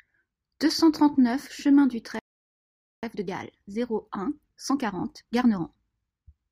deux cent trente-neuf chemin du Trève de Galle, zéro un, cent quarante, Garnerans